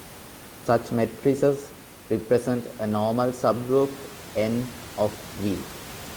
Such matrices represent a normal subgroup "N" of "V".